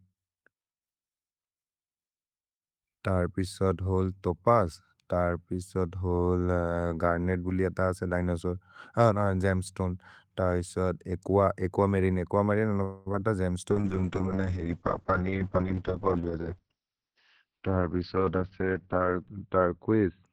तपिसोद् होल् तोपज्। तपिसोद् होल् गर्नेत्, गुलियत असे दिनोसौर्, तपिसोद् अकुअमरिने, अकुअमरिने अनुपत, जम्स्तोने जुन्तु मने हेरि प, पनि, पनि वितप उलियज तपिसोद् असे तर् कुइज्,